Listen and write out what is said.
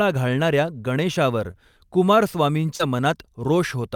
घालणार्या गणेशावर कुमारस्वामींच्या मनात रोष होता.